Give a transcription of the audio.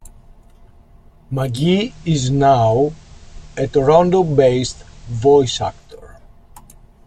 Magee is now a Toronto-based voice actor.